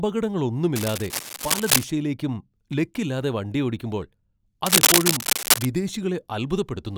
അപകടങ്ങളൊന്നുമില്ലാതെ പല ദിശയിലേക്കും ലക്കില്ലാതെ വണ്ടിയോടിക്കുമ്പോൾ അത് എപ്പോഴും വിദേശികളെ അൽഭുതപ്പെടുത്തുന്നു.